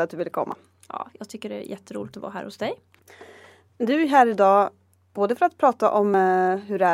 att du ville komma. Ja, jag tycker det är jätteroligt att vara här hos dig. Du är här idag både för att prata om eh, hur det är